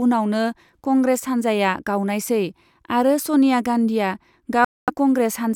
उनावनो, कंग्रेस हान्जाया गावनायसै आरो स'निया गान्धीआ कंग्रेस हान्जा